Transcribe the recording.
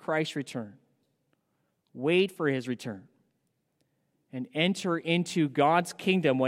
Christ's return. Wait for his return. And enter into God's kingdom when